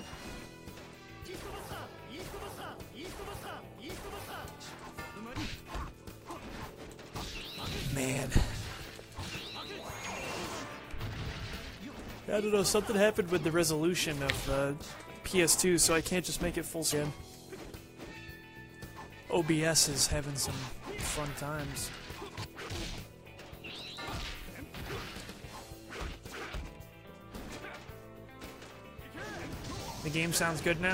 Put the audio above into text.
don't know, something happened with the resolution of the uh, PS2, so I can't just make it full again. OBS is having some fun times. The game sounds good now?